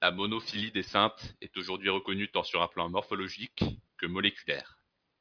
La monophylie des scinques est aujourd’hui reconnue tant sur un plan morphologique que moléculaire.